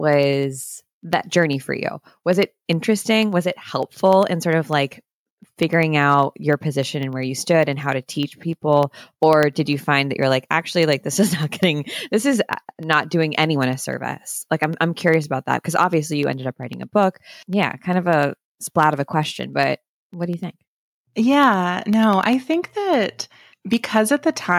was that journey for you? Was it interesting? Was it helpful in sort of like figuring out your position and where you stood and how to teach people? Or did you find that you're like, actually, like this is not getting, this is uh, not doing anyone a service? Like, I'm, I'm curious about that because obviously you ended up writing a book. Yeah, kind of a splat of a question, but what do you think? Yeah, no, I think that because at the time